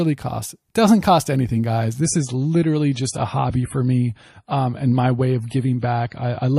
really cost? It doesn't cost anything, guys. This is literally just a hobby for me um, and my way of giving back. I, I